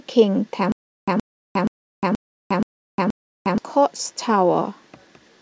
Keng Temple Scotts Tower